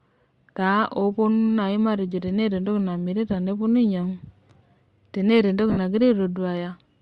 kaa oponuu naa matejoo tene eta ntokii namirita neponuu ainyang'u, tene etaa entokii negira aitoduyaa